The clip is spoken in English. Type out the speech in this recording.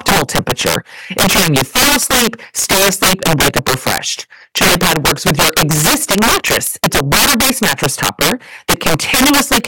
optimal temperature, ensuring you fall asleep, stay asleep, and wake up refreshed. Pad works with your existing mattress. It's a water based mattress topper that continuously